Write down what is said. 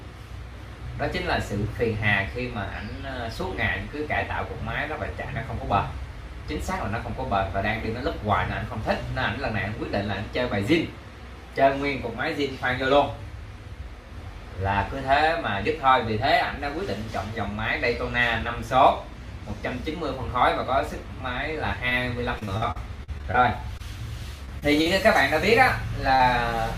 đó chính là sự phiền hà khi mà ảnh ờ, suốt ngày cứ cải tạo cục máy đó và chạy nó không có bền chính xác là nó không có bền và đang đi nó lấp hoài là anh không thích nên ảnh lần này anh quyết định là anh chơi bài zin chơi nguyên cục máy zin khoan vô luôn là cứ thế mà dứt thôi vì thế ảnh đã quyết định chọn dòng máy Daytona 5 số 190 phần khối và có sức máy là 25 ngựa rồi thì như các bạn đã biết á là